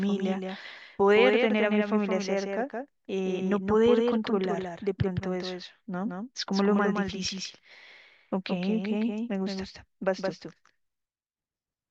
familia, poder tener a mi familia cerca, eh, no poder controlar de pronto eso, ¿no? Es como lo más difícil. Ok, ok, me gusta. Vas tú.